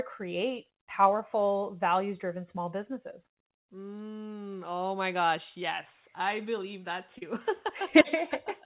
create powerful, values driven small businesses. Mm, oh my gosh, yes, I believe that too.